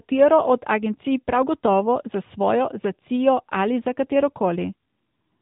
katero od agencij prav gotovo, za svojo, za cio ali za katerokoli.